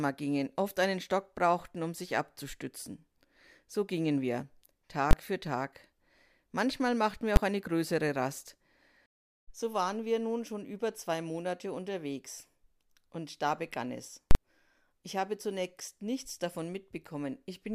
gingen, oft einen Stock brauchten, um sich abzustützen. So gingen wir, Tag für Tag. Manchmal machten wir auch eine größere Rast. So waren wir nun schon über zwei Monate unterwegs. Und da begann es. Ich habe zunächst nichts davon mitbekommen. Ich bin